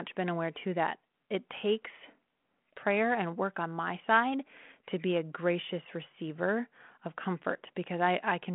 much been aware too that it takes prayer and work on my side to be a gracious receiver of comfort because I, I can